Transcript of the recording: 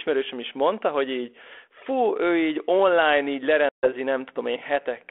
ismerősöm is mondta, hogy így fú, ő így online így lerendezi, nem tudom én, hetekkel